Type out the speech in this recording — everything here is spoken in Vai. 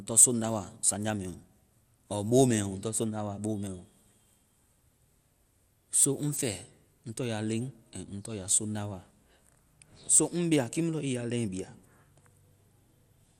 tɔŋ soŋda wa saŋja mɛ ɔ. ɔɔ bɔ mɛ ɔ. Ŋ tɔŋ soŋda wa bo mɛ ɔ. so ŋ fɛ. Ŋ tɔŋ ya leŋ and ŋ tɔŋ ya soŋda wa. So ŋ bia kiimu lɔ ii ya leŋ bia.